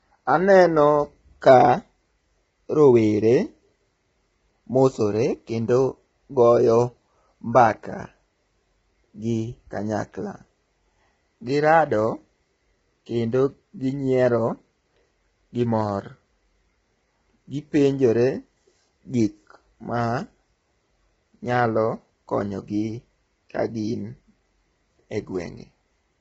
Aneno ka rowere mosore kendo goyo mbaka gi kanyakla . Girado kendo ginyiero gi mor gipenjore gik manyalo konyogi ka gin e gwenge .